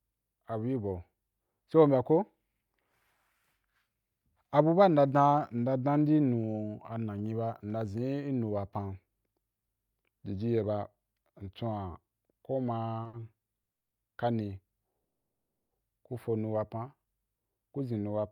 a bu’i bau, so u bya ko abu ba mna dan mna dan i nu ananyi ba nna zin i nu wapan jiji ye ba mchon a koma kani ku fo nu wapan, ko zin nu wapan,